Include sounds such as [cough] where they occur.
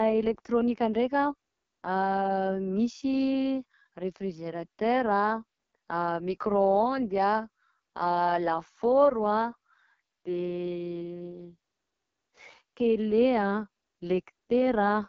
elektronika ndraiky a: [hesitation] misy refrizeratera, a micro ôndy, [hesitation] lafaoro a, de [hesitation] tele a, lectera,